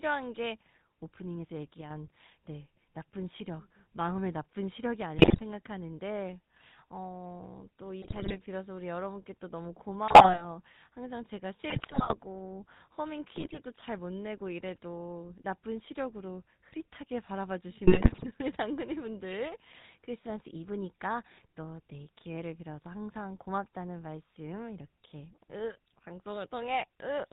필요한 게 오프닝에서 얘기한, 네, 나쁜 시력, 마음의 나쁜 시력이 아닐까 생각하는데, 어, 또 이 자리를 빌어서 우리 여러분께 또 너무 고마워요. 항상 제가 실수하고, 허밍 퀴즈도 잘 못 내고 이래도 나쁜 시력으로 흐릿하게 바라봐 주시는 우리 당근이 분들. 크리스마스 이브니까 또 내 기회를 빌어서 항상 고맙다는 말씀 이렇게, 으, 방송을 통해, 으,